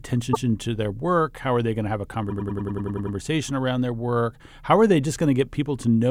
attention to their work? How are they going to have a conversation around their work? How are they just going to get people to know